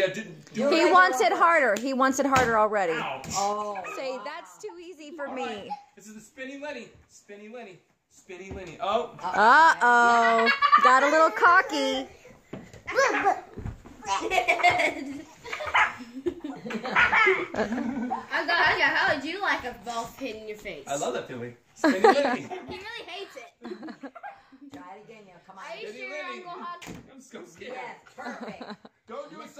Yeah, do he it wants it harder. He wants it harder already. Ow. Oh. Say wow. that's too easy for All me. Right. This is the spinny Lenny. Spinny Lenny. Spinny Lenny. Oh. Uh oh. Got a little cocky. I'm how would you like a ball pin in your face? I love that feeling. he really hates it. Try it again, Neil. Come on. Are you Spinny sure Libby. Uncle I'm so scared. Yes, perfect. Don't do it so